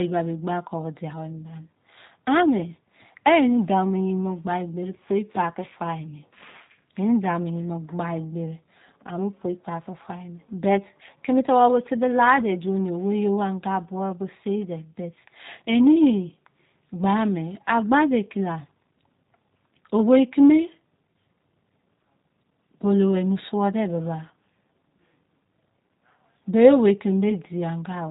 ayiba bai gba kon odiya were mi bra me. a ne, eni dau mo yein mo gba egberi poi pake fa emi. eni dau mo yein mo ani poi pake fa emi. bet, keme tubor bo tebe lade dio nio, wei yo anga buluor bo sei de bet eni yein gba me, a gba! De kera, owei keme bo lou-gha mu suwor de ba, be owei kem bei diya anga-gho